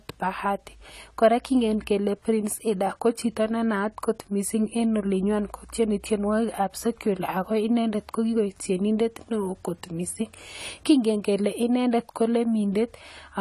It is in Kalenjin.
ot Bahati, kora kingen kele Prince Hindah ko chito nenaat kot mising en olinywan kotieni tienwogikab secular ako inendet ko kikoek tienindet ne oo kot mising, kingen kele inendet ko lemindet